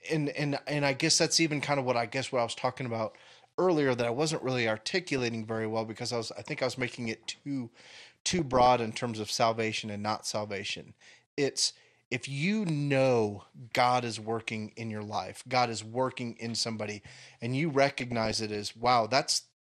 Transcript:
and and and I guess that's even kind of what I guess what I was talking about earlier that I wasn't really articulating very well because I was I think I was making it too too broad in terms of salvation and not salvation. It's if you know God is working in your life, God is working in somebody, and you recognize it as wow, that's